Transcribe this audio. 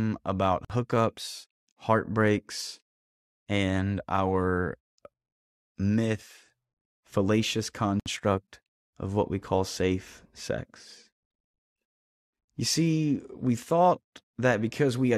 about hookups, heartbreaks, and our myth fallacious construct of what we call safe sex. You see, we thought that because we had